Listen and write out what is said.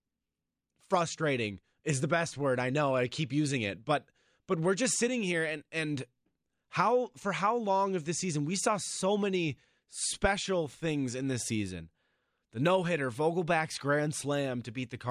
frustrating is the best word. I know I keep using it, but but we're just sitting here and and how for how long of this season we saw so many special things in this season. The no-hitter, Vogelbach's grand slam to beat the